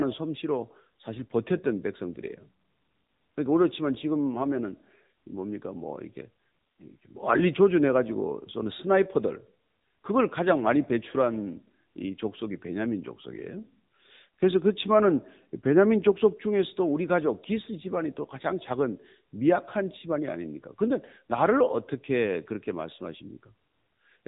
솜씨로 사실 버텼던 백성들이에요. 그러니까 그렇지만 지금 하면은 뭡니까 뭐 이렇게, 이렇게 멀리 조준해가지고 쏘는 스나이퍼들 그걸 가장 많이 배출한 이 족속이 베냐민 족속이에요. 그래서 그렇지만은 베냐민 족속 중에서도 우리 가족 기스 집안이 또 가장 작은 미약한 집안이 아닙니까? 근데 나를 어떻게 그렇게 말씀하십니까?